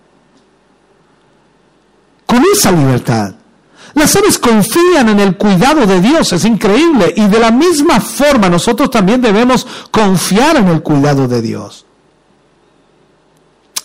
Con esa libertad. Las aves confían en el cuidado de Dios, es increíble. Y de la misma forma nosotros también debemos confiar en el cuidado de Dios.